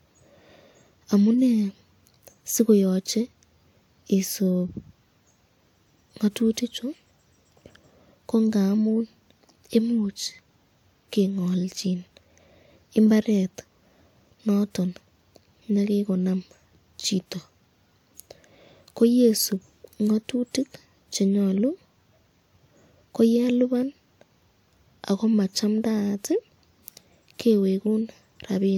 amunee sigoyoche isuub ngotutik chu ngo ngamuun imuch kengolchin imbareet noton negigonam chito, ko yesuub ngotutik chenyolu koyelibaan ago machamdaat iiih kewegun rabinik